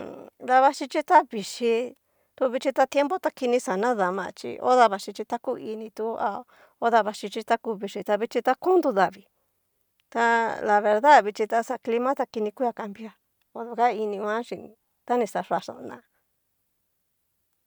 Mmm davaxhichí ta vichii tu vichi ta tiempo ta quini xa nadama chí odavaxhichí ta ku initu, a ho dabaxhichi ta ku vixii, chi ta kon davii ta la verdad vixhi ta xa clima ta kini kue cambiar, oduga ininguan xhín ta ni xa choa xana.